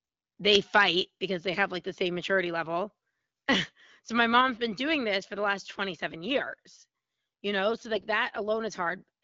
They fight because they have like the same maturity level. so my mom's been doing this for the last 27 years, you know? So, like, that alone is hard.